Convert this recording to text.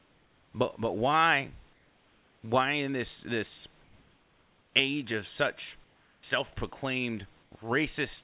But but why why in this this age of such self-proclaimed racist